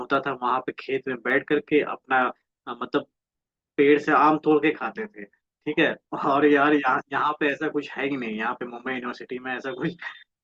होता था वहाँ पे खेत में बैठ करके अपना अ, मतलब पेड़ से आम तोड़ के खाते थे ठीक है और यार यहाँ यहाँ पे ऐसा कुछ है ही नहीं यहाँ पे मुंबई यूनिवर्सिटी में ऐसा कुछ